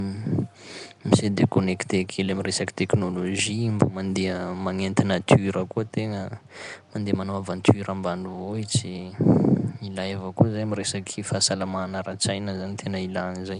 mi-se déconnecter kely amy resaky technologie igny mba mandeha magnenty nature koa an-tegna, mandeha manao aventure ambanivohitsy, ilay avao koa zay am' resaky fahasalamana ara-tsaina zany tena ilagna zay.